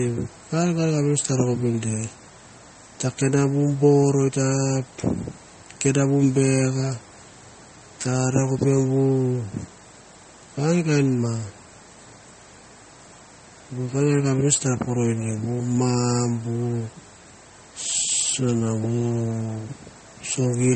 kain kaen ma et ta rakape sikati. eta kenda bu ber eta kenda bu beka ba kavn kain ma. ba kain kain ma et ta poro bu kain kam abus et ta poro malan bu sana bu sugil